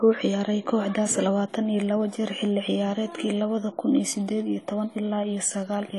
wuxuu ciyaaray kooxdaas lawatan iyo lawa jeer xilli ciyaareedkii lawadha kun iyo sideed iyo tawan ila yo saqal iyo